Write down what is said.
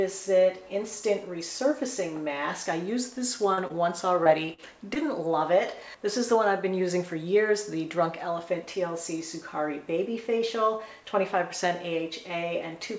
Visit Instant Resurfacing Mask. I used this one once already, didn't love it. This is the one I've been using for years, the Drunk Elephant TLC Sukari Baby Facial, 25% AHA and